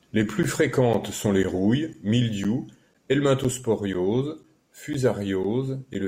Les plus fréquentes sont les rouilles, mildious, helminthosporioses, fusarioses et le